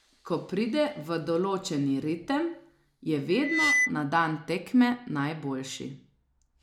Ko pride v določeni ritem, je vedno na dan tekme najboljši.